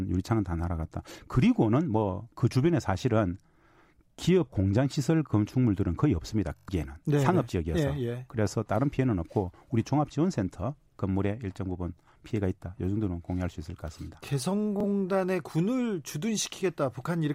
유리창은 다 날아갔다. 그리고는 뭐 그 주변에 사실은 기업 공장 시설 건축물들은 거의 없습니다. 거기에는 네, 네. 상업 지역이어서 예, 예. 그래서 다른 피해는 없고 우리 종합지원센터 건물의 일정 부분 피해가 있다. 이 정도는 공유할 수 있을 것 같습니다. 개성공단의 군을 주둔시키겠다 북한이 이렇게